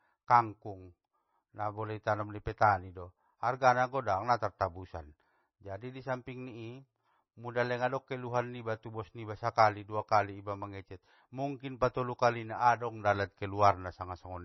kangkung na muli itanom ni petanido, hargana godang ngatartabusan, jadi disamping ni i, muda lengadong keluhan niba tu bos niba sakali duakali iba mangecek, mungkin patolu kalina adong dalan keluarna sanga